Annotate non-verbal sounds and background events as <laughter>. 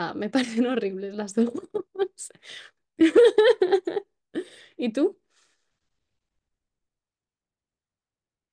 me <laughs> parecen horribles las dos. <laughs> ¿Y tú?